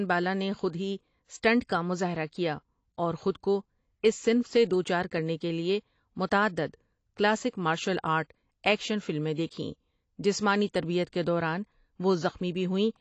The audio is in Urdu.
بالا نے خود ہی اسٹنٹ کا مظاہرہ کیا اور خود کو اس صنف سے دوچار کرنے کے لیے متعدد کلاسک مارشل آرٹ ایکشن فلمیں دیکھیں جسمانی تربیت کے دوران وہ زخمی بھی ہوئیں